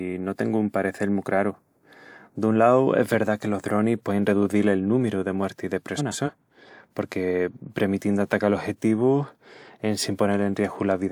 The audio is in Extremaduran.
i no tengu un parecel mu craru... Dun lau es verdá que los dronis puein reduzil el númiru de muertis de pressonas, porque premitin d'atacal ojetivus en sin ponel en riesgu la vida